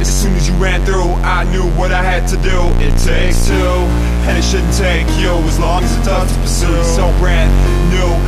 I knew what I had to do It takes two And it shouldn't take you As long as it does to pursue So brand new